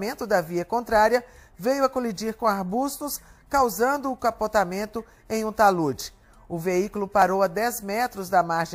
da via contrária, veio a colidir com arbustos, causando o capotamento em um talude. O veículo parou a 10 metros da margem